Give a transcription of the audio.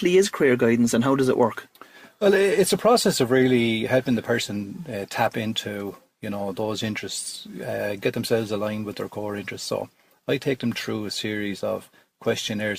is career guidance and how does it work? Well, it's a process of really helping the person uh, tap into you know those interests, uh, get themselves aligned with their core interests. So I take them through a series of questionnaires